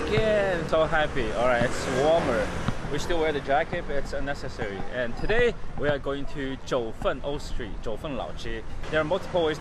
again. So happy. All right, it's warmer we still wear the jacket, but it's unnecessary. And today we are going to Jiufen Old Street, Lao Laoji. There are multiple ways